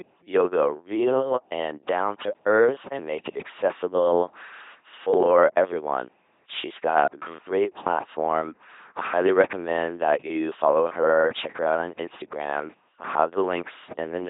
yoga real and down to earth and make it accessible for everyone. She's got a great platform. I highly recommend that you follow her, check her out on Instagram I'll have the links in the